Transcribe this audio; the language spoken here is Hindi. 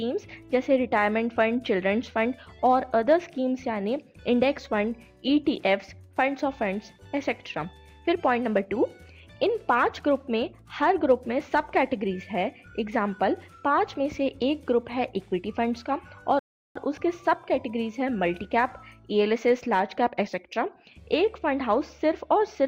स्कीम्स जैसे रिटायरमेंट फंड चिल्ड्रंस फंड और अदर स्कीम्स यानी index fund E funds of funds etcetera फिर पॉइंट नंबर टू इन पांच ग्रुप में हर ग्रुप में सब कैटेगरीज है एग्जाम्पल पांच में से एक ग्रुप है इक्विटी फंड्स का और उसके सब कैटेगरीज है मल्टी कैप ई लार्ज कैप एक्सेट्रा एक फंड हाउस सिर्फ और सिर्फ